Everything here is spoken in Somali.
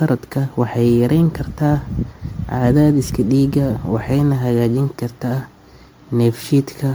karotka waxay yareyn kartaa cadaadiska dhiigga, waxayna hagaajin kartaa dheefshiidka